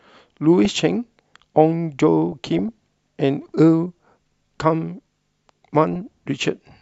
Louis Chen Ong Tjoe Kim and Eu Keng Mun Richard